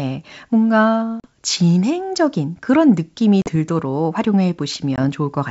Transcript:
네, 뭔가 진행적인 그런 느낌이 들도록 활용해 보시면 좋을 것